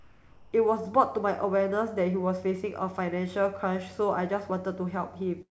it was bought to my awareness that he was facing a financial crunch so I just wanted to help him